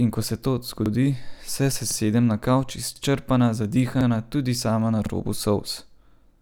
in ko se to zgodi, se sesedem na kavč, izčrpana, zadihana, tudi sama na robu solz.